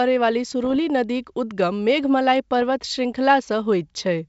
करयवाली सुरुली नदीक उद्गम मेघमलाई पर्वत शृंखलासँ होइत छै।